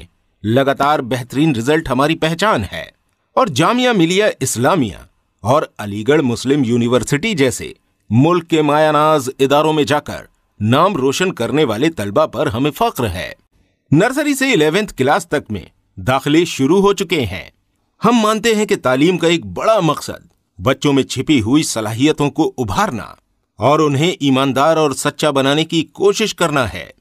लगातार बेहतरीन रिजल्ट हमारी पहचान है और जामिया मिलिया इस्लामिया और अलीगढ़ मुस्लिम यूनिवर्सिटी जैसे मुल्क के मायानाज इदारों में जाकर नाम रोशन करने वाले तलबा पर हमें फख्र है नर्सरी से इलेवेंथ क्लास तक में दाखिले शुरू हो चुके हैं हम मानते हैं कि तालीम का एक बड़ा मकसद बच्चों में छिपी हुई सलाहियतों को उभारना और उन्हें ईमानदार और सच्चा बनाने की कोशिश करना है